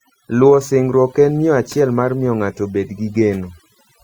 Luwo singruok en yo achiel mar miyo ng'ato obed gi geno.